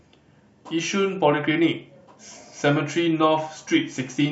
Yishun Polyclinic Cemetry North Street Sixteen